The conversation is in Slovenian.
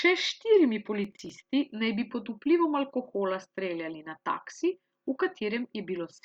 še štirimi policisti naj bi pod vplivom alkohola streljali na taksi, v katerem je bilo